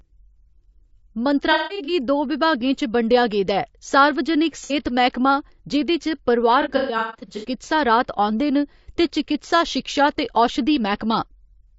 मंत्रालय गी दो विभागें च बंडेआ गेदा ऐ सार्वजनक सेह्‌त मैह्‌‌‌कमा, जेह्‌‌‌दे च परोआर कल्याण ते चकित्सा राह्‌त औंदे न, ते चकित्सा शिक्षा ते औशधि मैह्‌‌‌कमा।